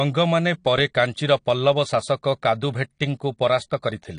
ଗଙ୍ଗମାନେ ପରେ କାଞ୍ଚିର ପଲ୍ଲବ ଶାସକ କାଦୁଭେଟ୍ଟିଙ୍କୁ ପରାସ୍ତ କରିଥିଲେ